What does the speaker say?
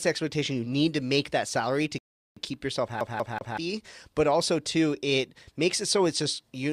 the expectation you need to make that salary to keep yourself happy but also too it makes it so it's just you